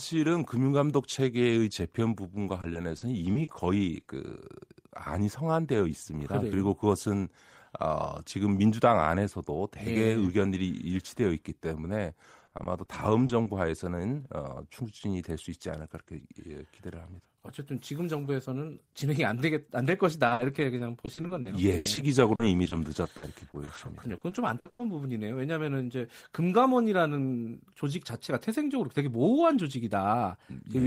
사실은 금융감독 체계의 재편 부분과 관련해서는 이미 거의 그 안이 성안되어 있습니다. 그래요. 그리고 그것은 어, 지금 민주당 안에서도 대개 네. 의견들이 일치되어 있기 때문에 아마도 다음 정부 하에서는 어, 충분히 될 수 있지 않을까 그렇게 예, 기대를 합니다. 어쨌든 지금 정부에서는 진행이 안 되겠 안될 것이다 이렇게 그냥 보시는 거네요. 예, 네. 시기적으로는 이미 좀 늦었다 이렇게 보여집니다. 그렇 그건 좀 안타까운 부분이네요. 왜냐하면 이제 금감원이라는 조직 자체가 태생적으로 되게 모호한 조직이다 그 예,